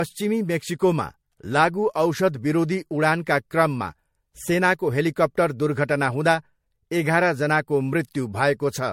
पश्चिमी मेक्सिकोमा लागुऔषध विरोधी उडानका क्रममा सेनाको हेलिकप्टर दुर्घटना हुँदा एघार जनाको मृत्यु भएको छ।